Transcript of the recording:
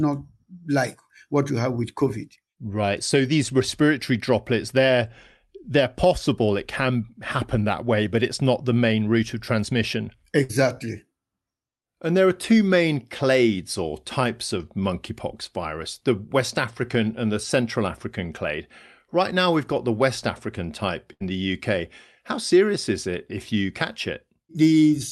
not like what you have with COVID. Right. So these respiratory droplets, they're they're possible, it can happen that way, but it's not the main route of transmission. Exactly. And there are two main clades or types of monkeypox virus the West African and the Central African clade. Right now, we've got the West African type in the UK. How serious is it if you catch it? The